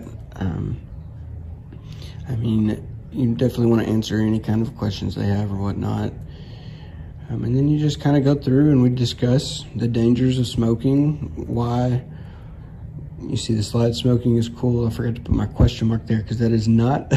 Um, I mean, you definitely want to answer any kind of questions they have or whatnot. Um, and then you just kind of go through and we discuss the dangers of smoking, why. You see the slide, smoking is cool. I forgot to put my question mark there because that is not a